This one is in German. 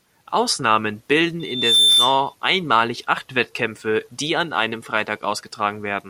Ausnahmen bilden in der Saison einmalig acht Wettkämpfe, die an einem Freitag ausgetragen werden.